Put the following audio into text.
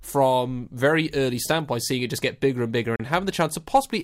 from very early standpoint, seeing it just get bigger and bigger, and having the chance to possibly